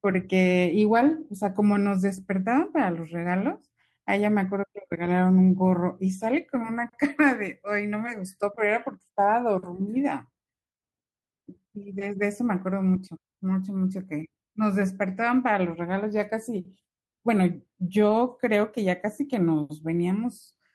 porque igual, o sea, como nos despertaban para los regalos, a ella me acuerdo que le regalaron un gorro y sale con una cara de, hoy no me gustó, pero era porque estaba dormida. Y desde eso me acuerdo mucho, mucho, mucho que nos despertaban para los regalos ya casi, bueno, yo creo que ya casi que nos veníamos